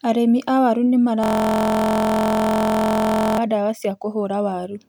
Arĩmi a waru nĩ marakaya wa ndawa cia kũhũra waru.